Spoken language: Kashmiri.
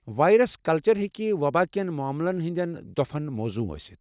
وایرس كلچر ہیٚكہِ وباہ كٮ۪ن معملن ہندٮ۪ن دوپھن موضوں ٲسِتھ